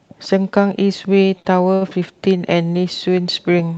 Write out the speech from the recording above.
Sengkang East Way Tower fifteen and Nee Soon Spring